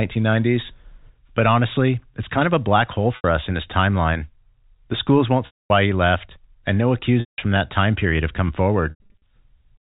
1990s, but honestly, it's kind of a black hole for us in his timeline. The schools won't why he left, and no accusers from that time period have come forward.